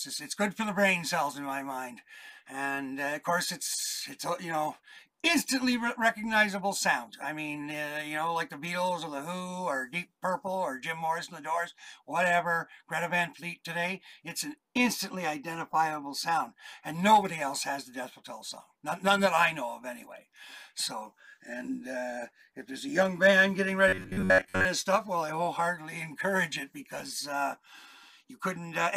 just, it's good for the brain cells in my mind. And uh, of course, it's it's you know instantly re recognizable sound. I mean, uh, you know, like the Beatles or the Who or Deep Purple or Jim Morrison, the Doors, whatever, Greta Van Fleet today. It's an instantly identifiable sound, and nobody else has the Jethro Tull song. Not, none that I know of, anyway. So, and uh, if there's a young band getting ready to do that kind of stuff, well, I wholeheartedly encourage it because uh, you couldn't uh,